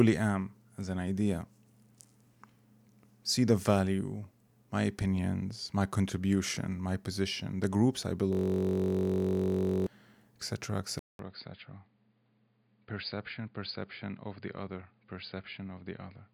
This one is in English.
truly am as an idea. See the value, my opinions, my contribution, my position, the groups I belong etc., etc., etc. Perception, perception of the other, perception of the other.